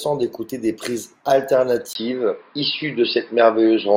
d'écouter des prises alternatives issues de cette merveilleuse